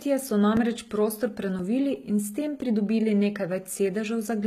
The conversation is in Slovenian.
so namreč prostor prenovili in s tem pridobili nekaj več sedežev za